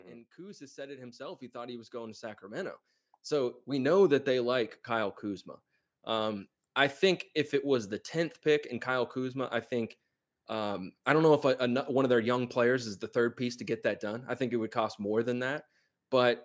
Mm-hmm. And Kuz has said it himself. He thought he was going to Sacramento. So we know that they like Kyle Kuzma. Um, I think if it was the 10th pick and Kyle Kuzma, I think um, I don't know if a, a, one of their young players is the third piece to get that done. I think it would cost more than that. But